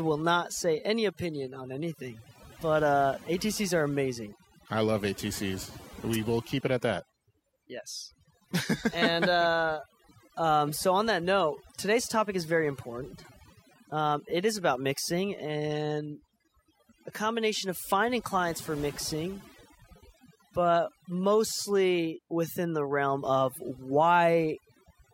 will not say any opinion on anything, but uh, ATCs are amazing. I love ATCs. We will keep it at that. Yes, and uh, um, so on that note, today's topic is very important. Um, it is about mixing and a combination of finding clients for mixing, but mostly within the realm of why